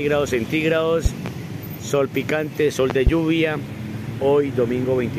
grados centígrados, sol picante, sol de lluvia, hoy domingo